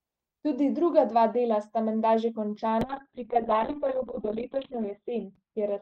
Tudi druga dva dela sta menda že končana, prikazali pa ju bodo letošnjo jesen, je